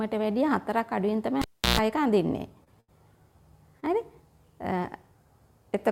වැඩිය හතරක් අඩුවෙන් තමයි එක අඳින්නේ. හරි?